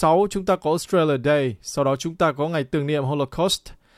sáu, chúng ta có Australia Day, sau đó chúng ta có ngày tưởng niệm Holocaust,